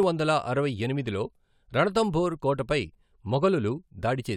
వందల అరవై ఎనిమిదిలో రణథంబోర్ కోటపై మొఘలులు దాడి